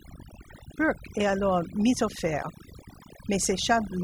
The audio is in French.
Burke est alors mis aux fers mais s'échappe